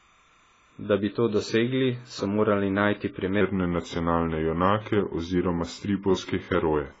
Da bi to dosegli, so morali najti primerne nacionalne junake oziroma stripovske heroje.